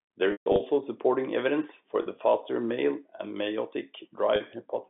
There is also supporting evidence for the faster male and meiotic drive